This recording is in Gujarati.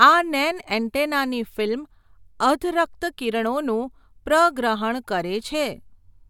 આ નેન્એન્ટેનાની ફીલ્મ અધરક્ત કિરણોનું પ્રગ્રહણ કરે છે.